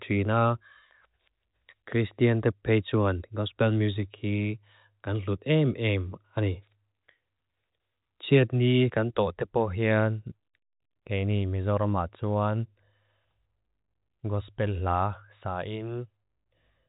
apetrina kristian tepei tsuan. Gospel music hi kan lut aim aim ani. Tset ngi kan totepo hian keni mizorama tsuan gospel la sain